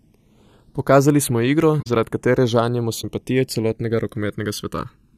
Pokazali smo igro, zaradi katere žanjemo simpatije celotnega rokometnega sveta.